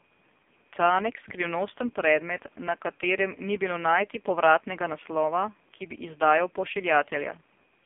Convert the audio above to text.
Tanek skrivnosten predmet, na katerem ni bilo najti povratnega naslova, ki bi izdajal pošiljatelja.